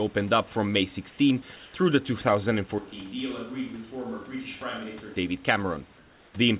opened up from May 16 through the 2014 deal agreed with former British Prime Minister David Cameron. The